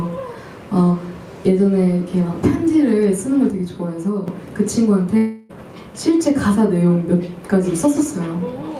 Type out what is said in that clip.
어 예전에 이렇게 막 편지를 쓰는 걸 되게 좋아해서 그 친구한테 실제 가사 내용 몇 가지 썼었어요.